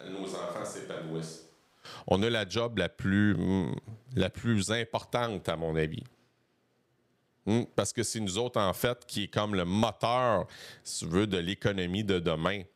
enfants s'épanouissent on a la job la plus, hmm, la plus importante, à mon avis. Hmm, parce que c'est nous autres, en fait, qui est comme le moteur, si tu veux, de l'économie de demain.